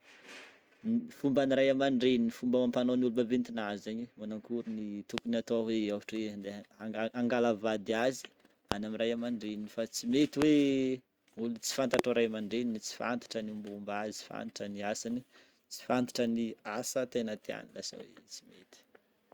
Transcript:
fomban'ny ray amandreniny, fomba amampanao ny olo-maventin'azy zegny, manakôry ny tokony atao hoe ohatra hoe andeha angal- angala vady azy any amin'ny ray amandreniny fa tsy mety hoe ôlo tsy fantatrao Ray amandreniny, tsy fantatra ny mombamomba azy, tsy fantatra ny asany, tsy fantatra ny asa tegna tiany lasa hoe tsy mety.